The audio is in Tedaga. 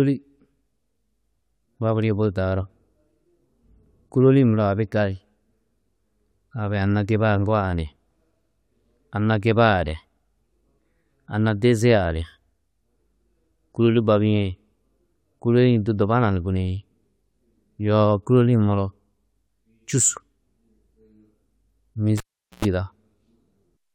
babirîe budi daaru, kûloli-ĩ muro abi gali, abi anna gibaa ŋgoa ni, anna gibaa ni, anna dizia ni, kûloli babîe, kûloli-ĩ du dubana guniĩ yoo kûloli-ĩ muro čûsu, mîzik yida,